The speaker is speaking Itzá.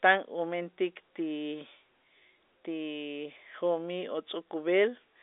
tan umentik ti- ti jo'mij o tz'o'k kub'el